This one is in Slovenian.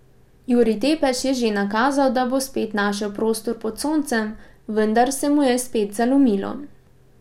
Jurij Tepeš je že nakazal, da bo spet našel prostor pod soncem, vendar se mu je spet zalomilo.